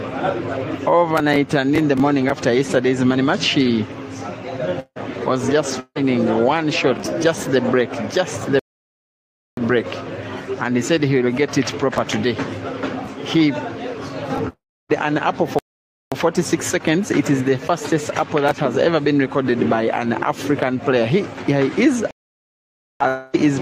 overnight and in the morning after yesterday's money match, she was just winning one shot, just the break, just the break. And he said he will get it proper today. He an apple for 46 seconds. It is the fastest apple that has ever been recorded by an African player. He, he is uh, is